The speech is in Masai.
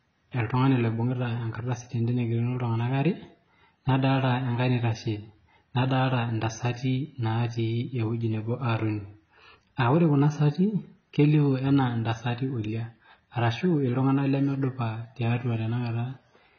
oltung'ani oibungita tenkardasi oigerokini iltung'ana are nadolita naitashe nadolita ntasati natii ewueji nebo atoni ore Kuna tasati kelio enaa ntasati olia ashu iltung'ana lemedupa tiatua